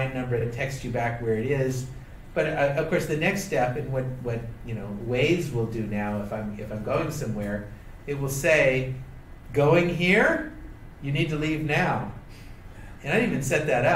number, it texts you back where it is but uh, of course, the next step, and what, what you know Waze will do now, if I'm if I'm going somewhere, it will say, "Going here, you need to leave now." And I didn't even set that